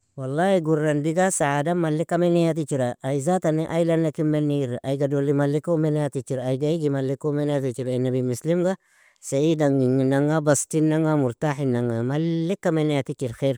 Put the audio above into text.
Wallayi gurrandiga saada mallika minayatichir, ai zatani ailanlakin miniyir, aiga doli mallikon minayatichir, aiga igi mallikon minayatichir, enebin mislimga saaidanginnanga bastinanga murtahinnanga mallika minayatichir kheerkan.